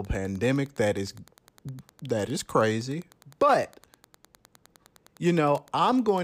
pandemic that is that is crazy, but you know, I'm going